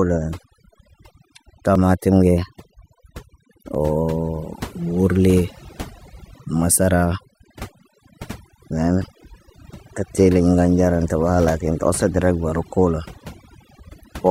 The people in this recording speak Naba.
koolo. Tamatim ge, woo wirli, masara, neen, ka tiiliɲ ŋgal nɟaran tə ɓaa lakin kə osok derek baru koolo. Pom